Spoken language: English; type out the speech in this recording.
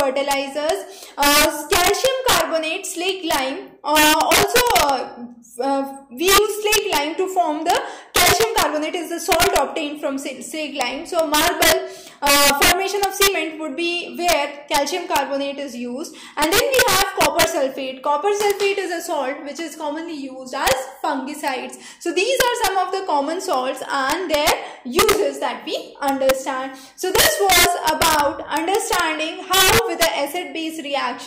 fertilizers, uh, calcium carbonate, slake lime. Uh, also uh, uh we use slake lime to form the calcium carbonate is the salt obtained from slake lime. So marble uh, formation of cement would be where calcium carbonate is used. And then we have copper sulfate. Copper sulfate is a salt which is commonly used as fungicides. So these are some of the common salts and their uses that we understand. So this was about understanding how with the acid-base reaction